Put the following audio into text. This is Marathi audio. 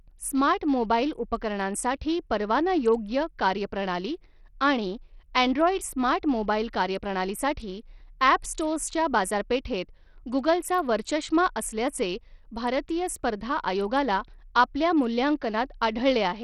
स्मार्ट मोबाइल उपकरणांसाठी परवानायोग्य कार्य प्रणाली आणि ॲंड्रॉइड स्मार्ट मोबाइल कार्य प्रणालीसाठी ॲप स्टोअर्सच्या बाजारपेठेत गुगलचा वरचष्मा असल्याचे भारतीय स्पर्धा आयोगाला आपल्या मूल्यांकनात आढळले आहे.